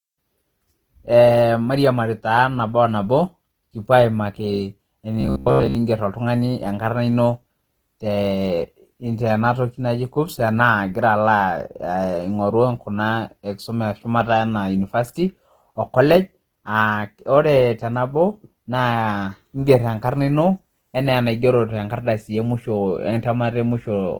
Eee mairiamari taa nabo onabo, kipuo aimaki eneiko teiinger oltungani enkarna ino tena toki naju KUCCPS anaa igira alo aing'oru kunaa enkisuma eshumata unifasiti okolej, ore te nabo, naa inger enkarna ino, enaaa enaigero te nkardasi emusho entamata emusho